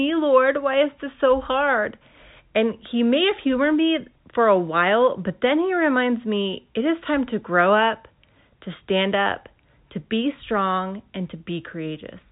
me, Lord? Why is this so hard? And he may have humored me for a while, but then he reminds me it is time to grow up, to stand up, to be strong, and to be courageous.